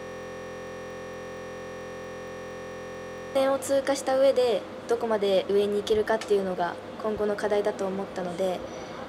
選を通過した上でどこまで上に行けるかっていうのが今後の課題だと思ったので